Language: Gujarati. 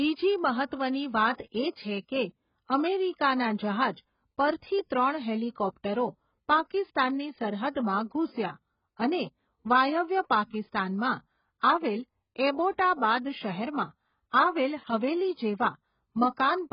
બીજી મહત્વની વાત એ છે કે, અમેરિકાના જહાજ, પરથી ત્રણ હેલીકોપ્ટરો, પાકિસ્તાનની સરહદમાં ઘૂસ્યા, અને વાયવ્ય પાકિસ્તાનમાં, આવેલ એબોટાબાદ શહેરમાં, આવેલ હવેલી જેવા, મકાન